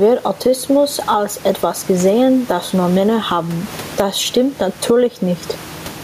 wird Autismus als etwas gesehen, das nur Männer haben. Das stimmt natürlich nicht.